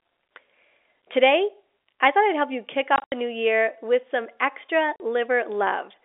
Today, I thought I'd help you kick off the new year with some extra liver love